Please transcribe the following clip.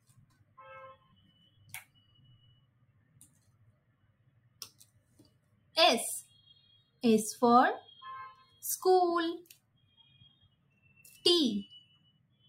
S. S for school. T.